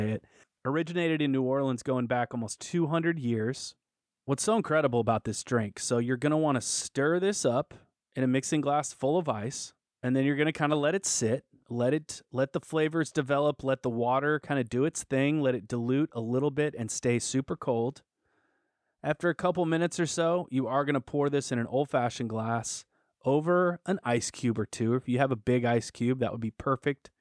it. Originated in New Orleans going back almost 200 years. What's so incredible about this drink? So you're going to want to stir this up in a mixing glass full of ice, and then you're going to kind of let it sit let it let the flavors develop let the water kind of do its thing let it dilute a little bit and stay super cold after a couple minutes or so you are going to pour this in an old fashioned glass over an ice cube or two if you have a big ice cube that would be perfect